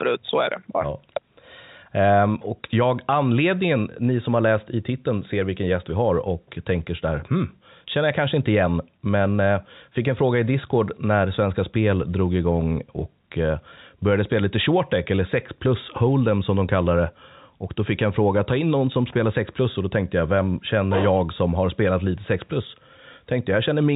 förut, så är det bara. Ja. Um, och jag, anledningen, ni som har läst i titeln ser vilken gäst vi har och tänker sådär, hmm, känner jag kanske inte igen, men uh, fick en fråga i Discord när Svenska Spel drog igång och uh, började spela lite short deck, eller 6 plus hold'em som de kallar det. Och då fick jag en fråga, ta in någon som spelar 6 plus, och då tänkte jag, vem känner jag som har spelat lite 6 plus? Tänkte jag, jag känner Ming